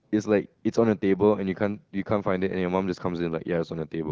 is like is on the table and you can't you can't find it and your mum is comes in like ya it's on the table